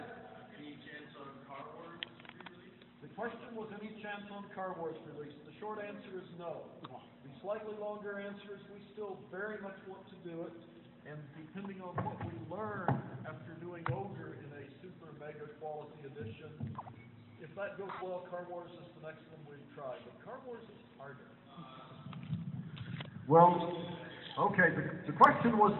Any chance on Car Wars release The question was any chance on Car Wars release. The short answer is no. Oh. The slightly longer answer is we still very much want to do it. And depending on what we learn after doing Ogre in a super mega quality edition, if that goes well, Car Wars is the next one we try. But Car Wars is harder. Well, okay, the, the question was,